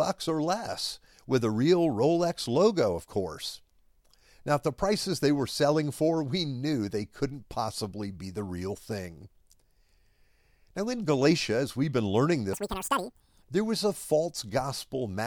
bucks or less, with a real Rolex logo, of course. Now, at the prices they were selling for, we knew they couldn't possibly be the real thing. Now, in Galatia, as we've been learning this week in our study, there was a false gospel